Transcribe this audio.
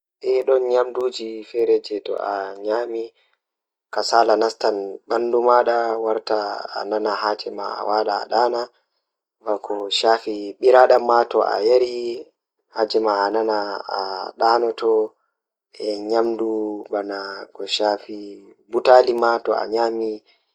Njamaaji ɗiɗi ɗiɗi waɗata waɗude faɗoore ngal ngam goɗɗo. Ko ɗe waɗa rewti rewɓe njamaaji ngorko ngal ngam nde ɗe waɗi faɗoore ɗiɗo ngal ngal. Njamaaji ɗe feere ɗum waɗa rewɓe ngam ɗe waɗata rewɓe ngal